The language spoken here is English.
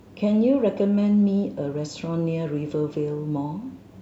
can you recommend me a restaurant near Rivervale Mall